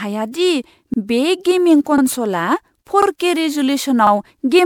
हाया दि बे गेमिं कनस'लआ फ'रके रिज'ल्युसनआव गेम